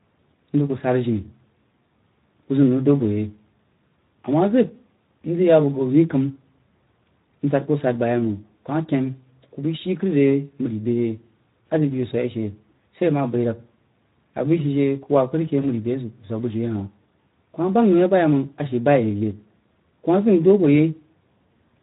nzəg ku sad jini ku zəg nau rig hwo buo yei a ma zəg nzək ya bo gau zeun ri kəm msad-koh-sad bayeiməng ku ma kein ku bai she re mri beh a zəg bujiu swək yei she sai ama bai rig a bai sid she ku wab rig beh a swəg bujiu ye hah ku ma bang nau yai bam a she bayi ayeid-yeid ku ma zəg nau duwo buo yei